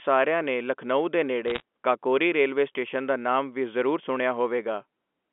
ਸਾਰਿਆਂ ਨੇ ਲਖਨਊ ਦੇ ਨੇੜੇ ਕਾਕੋਰੀ ਰੇਲਵੇ ਸਟੇਸ਼ਨ ਦਾ ਨਾਮ ਵੀ ਜ਼ਰੂਰ ਸੁਣਿਆ ਹੋਵੇਗਾ।